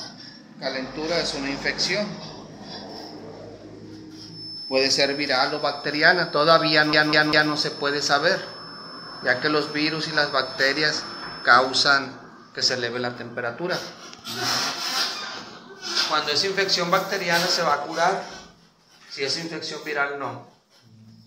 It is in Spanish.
calentura es una infección. Puede ser viral o bacteriana, todavía no se puede saber, ya que los virus y las bacterias causan que se eleve la temperatura. Cuando es infección bacteriana se va a curar, si es infección viral no.